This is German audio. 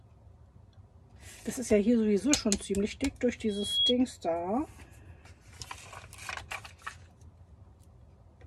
Das ist ja hier sowieso schon ziemlich dick durch dieses Dings da.